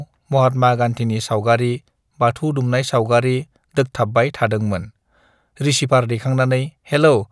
महात्मा गाण्डिनि सावगारि बाथौ दुमनाय सावगारि दोकथाबबाय थादांमोन रिसिभार दैखांनानै हेल